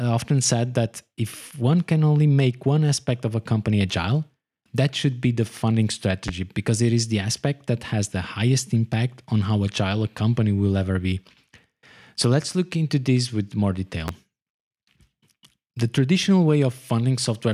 uh, often said that if one can only make one aspect of a company agile, that should be the funding strategy because it is the aspect that has the highest impact on how agile a company will ever be. So let's look into this with more detail. The traditional way of funding software